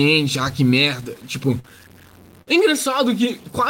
consciente, ah, que merda. Tipo, é engraçado que